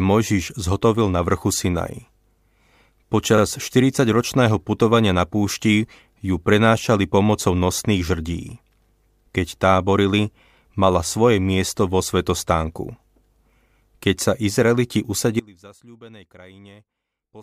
Mojžiš zhotovil na vrchu Sinaj. Počas 40-ročného putovania na púšti ju prenášali pomocou nosných žrdí. Keď táborili, mala svoje miesto vo svetostánku. Keď sa Izraeliti usadili